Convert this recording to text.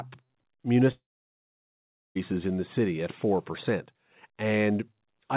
municipal increases in the city at four percent. And